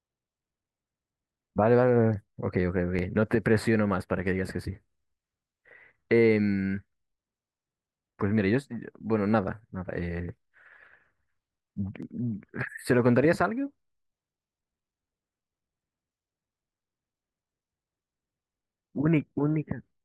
Vale, vale, vale. Ok, ok, ok. No te presiono más para que digas que sí. Em, pues mira, yo, s- bueno, nada, nada. eh, ¿se lo contarías a alguien? Única, única,